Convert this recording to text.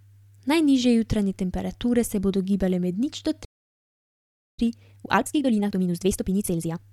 Najnižje jutranje temperature se bodo gibale med nič do tri, v alpskih dolinah do minus dve stopinji Celzija.